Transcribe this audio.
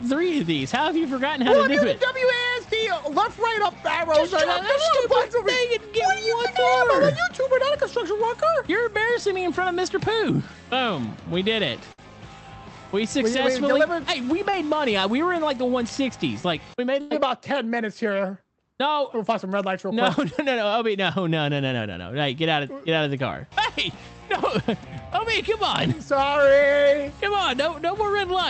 three of these. How have you forgotten how well, to do it? WASD, left, right, up arrows. Just drop right, up. stupid thing and get what do you one think more. I am? a YouTuber, not a construction worker. You're embarrassing me in front of Mr. Pooh. Boom. We did it. We successfully. We, we hey, we made money. Uh, we were in like the 160s. Like we made like about 10 minutes here. No. We'll flash some red lights real no, quick. No, no, no, no, Obi, no, no, no, no, no, no, no. Right, get out of get out of the car. Hey, no, Obi, come on. Sorry. Come on, no, no more red